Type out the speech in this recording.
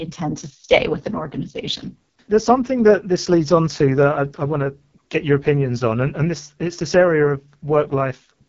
intend to stay with an organization. There's something that this leads on to that I, I want to get your opinions on, and, and this it's this area of work-life